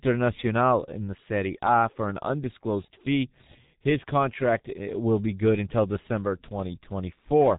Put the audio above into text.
Internacional in the Serie A for an undisclosed fee. His contract eh, will be good until December 2024.